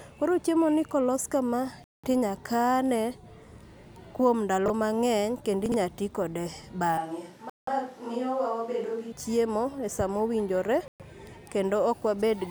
Koro chiemoni kolos kama tinya kane kuom ndalo mang'eny. Kendo inya ti kode bang'e, ma miyowa wabedo gi chiemo e sa mowinjore kendo ok wabed